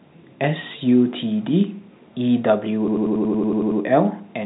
S U T D E W L and